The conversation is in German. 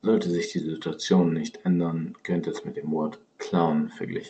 Sollte sich die Situation nicht ändern, könnte es mit dem Wort "Clown" verglichen